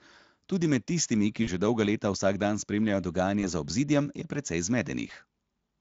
Tudi med tistimi, ki že dolga leta vsak dan spremljajo dogajanje za obzidjem, je precej zmedenih.